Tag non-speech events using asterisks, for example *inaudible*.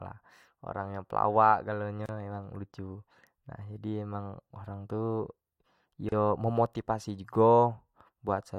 lah, orang nyo pelawak galo nyo emang lucu *laughs* nah jadi memang orang tu yo memotivasi jugo buat